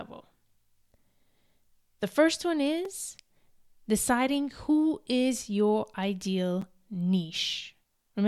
level. The first one is deciding who is your ideal niche.